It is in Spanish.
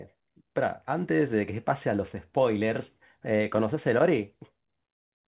Espera, antes de que pase a los spoilers, eh, ¿conoces el Ori?